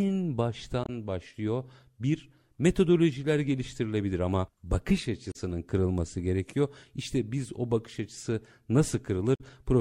en baştan başlıyor. Bir metodolojiler geliştirilebilir ama bakış açısının kırılması gerekiyor. İşte biz o bakış açısı nasıl kırılır?